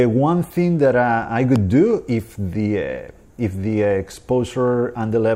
one thing that uh, I could do if the, uh, if the exposure and the